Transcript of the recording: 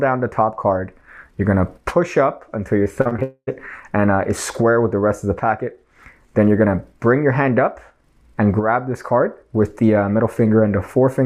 down the top card. You're going to push up until your thumb hits and uh, is square with the rest of the packet. Then you're going to bring your hand up and grab this card with the uh, middle finger and the forefinger